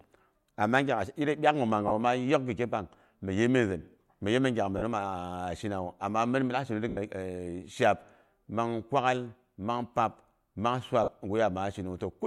amma ngyak iri ɓyakngn ma nyawu maa nyawu ma yok giɨ kimpang mi yep min zin. Mi yepmin ngyak megu maa shinawu. Ama min mi lak shinung daga shap, mang kwa'ghal, mang kpap, mang swab ngwu ya ma shinung hu.